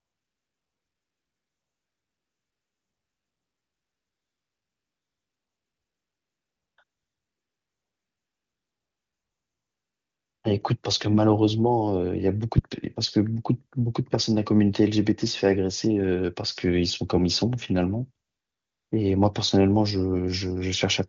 Et Écoute, parce que malheureusement, euh, il y a beaucoup de, parce que beaucoup de, beaucoup de personnes de la communauté LGBT se fait agresser euh, parce qu'ils sont comme ils sont, finalement. Et moi, personnellement, je, je je cherche à